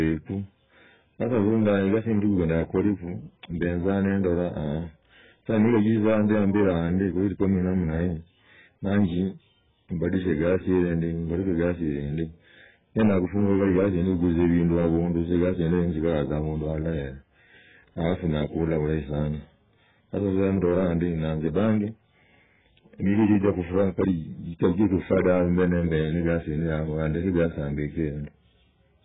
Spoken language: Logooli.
babeku sasa eyasi go budiki nyaa ngoleku, mbenza ne ndaloku aa, sa emaka tsisanga ambeli and nekoli tsa namna hiyo na nji embadilishi egasi hiya ndi, enyoleko egasi indi ye nyala kungula egasi ya kugulusia ebindu abandu agalsi yenzigala tza abandu alahera halafu nyala khuula bulohi sana nya nzibange emika tsio kufwa nikali tsiokufwa dabi mbi na mbele ne yasi ene ango anje.